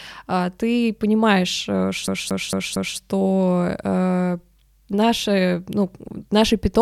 а, ты понимаешь, э, что э, наши, ну, наши